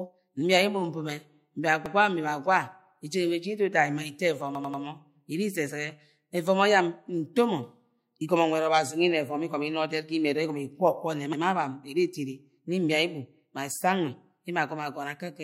imia emo mbome mibia gwa mbia gwa eje nwe isi iduda eto evone iri ize dege evomo yam nto mọ igomo nwẹd obazi nwe igo̱mọ ina evome igomo ina oded ga imie dong ijomọ ikwu o̱kwu onne ma bam iri diri ni-imia emo ma ese angwe̱ aro agomo̱ agomo akake